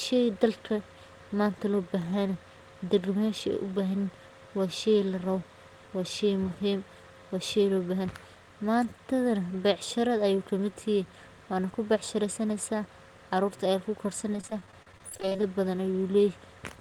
sheey wanagsan oo aad u fican ,carurta ayaa ku korsanesa.